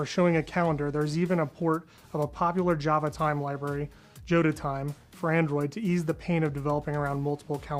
or showing a calendar, there's even a port of a popular Java time library, Joda Time, for Android to ease the pain of developing around multiple